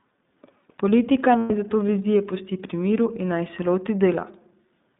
Politika zato vizije pusti pri miru in naj se loti dela.